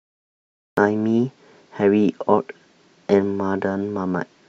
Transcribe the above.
Ai Mee Harry ORD and Mardan Mamat